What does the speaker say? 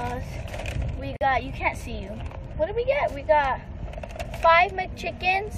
We got, you can't see you. What did we get? We got five McChickens,